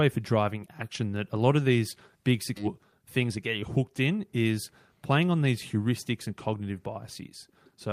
way for driving action that a lot of these big successful things that get you hooked in is playing on these heuristics and cognitive biases. So